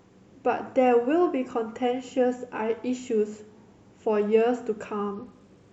but there will be contentious I issues for years to come